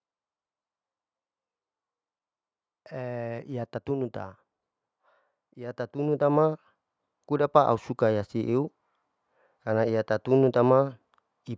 iya tatunu ta, iya tatunu tama kuda pa au suka ya sieu karna iya tatunu ma